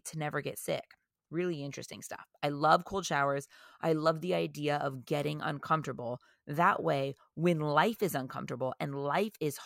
to never get sick really interesting stuff i love cold showers i love the idea of getting uncomfortable that way when life is uncomfortable and life is